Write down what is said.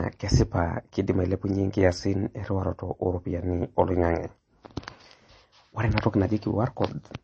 kesipa kidim ailepunye nkiasin erewata ompisaiboloingangi, ore enatoki naji QR